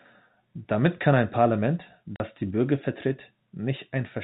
Damit kann ein Parlament, das die Bürger vertritt, nicht